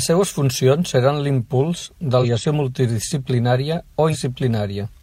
seues funcions seran l'impuls de investigació multidisciplinària o interdisciplinària.